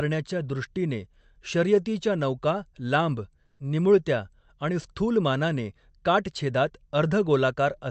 करण्याच्या दृष्टीने, शर्यतीच्या नौका लांब, निमुळत्या आणि स्थूलमानाने काटछेदात अर्ध गोलाकार